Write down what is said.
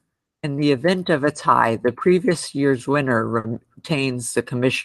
In the event of a tie, the previous year's winner retains the Commissioner's